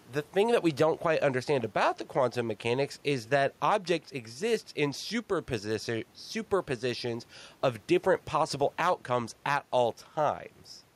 the thing that we don't quite understand about the quantum mechanics is that objects exist in superposition, superpositions of different possible outcomes at all times.